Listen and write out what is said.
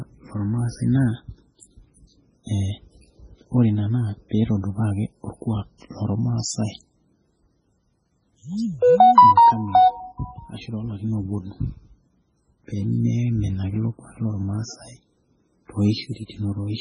lormaasai naa, ore inaa naa peitudutaa ake orkuak loormaasai, arashu toolarin looponu pemeimin ake orkuak loormaasai toishoritim